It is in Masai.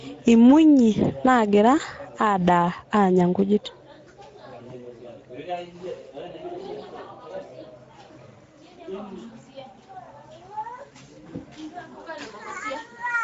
Imunyi nagira adaa anay nkujit